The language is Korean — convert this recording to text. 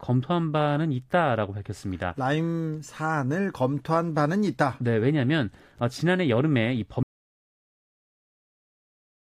검토한 바는 있다라고 밝혔습니다. 라임 사안을 검토한 바는 있다. 네, 왜냐하면 어, 지난해 여름에 이 법률